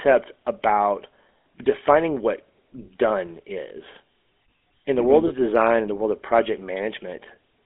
about defining what done is. In the mm-hmm. world of design and the world of project management,